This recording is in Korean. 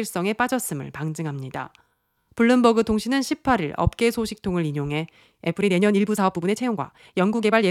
빠졌음을 방증합니다. 블룸버그 통신은 18일 업계 소식통을 인용해 애플이 내년 일부 사업 부분의 채용과 연구 개발